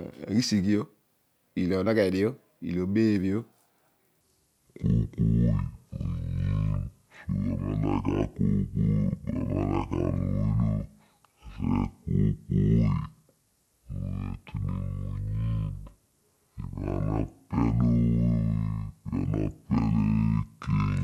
aghisighio ilo onghe dio ilo obebhio so ami na like gha mooy lo aseghe kooy kooy kezobho oyiin ibha ana pel ekeiy